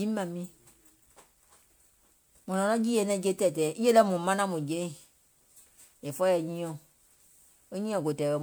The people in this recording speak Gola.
jiim mȧŋ miiŋ. Mùŋ nɔ̀ŋ nɔŋ jììyè nɛ̀ŋje tɛ̀ɛ̀tɛ̀ɛ̀ yèɛ mùŋ manaŋ mùŋ jèiŋ, è fɔɔyɛ̀ nyiiɔ̀ŋ, wɔŋ nyiiɔ̀ŋ gò tɛ̀ɛ̀wɛ̀